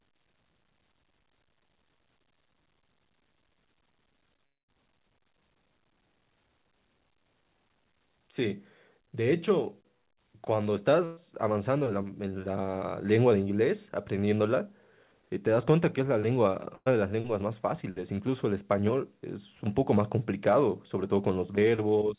Sí, de hecho, cuando estás avanzando en la, en la lengua de inglés, aprendiéndola, eh, te das cuenta que es la lengua, una de las lenguas más fáciles. Incluso el español es un poco más complicado, sobre todo con los verbos